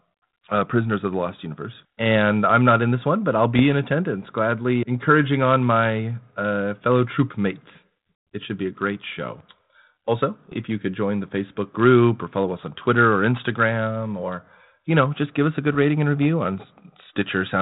uh, Prisoners of the Lost Universe. And I'm not in this one, but I'll be in attendance, gladly encouraging on my uh, fellow troop mates. It should be a great show. Also, if you could join the Facebook group or follow us on Twitter or Instagram or, you know, just give us a good rating and review on Stitcher,